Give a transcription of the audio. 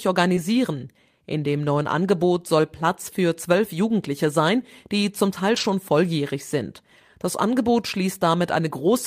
organisieren. In dem neuen Angebot soll Platz für zwölf Jugendliche sein, die zum Teil schon volljährig sind. Das Angebot schließt damit eine große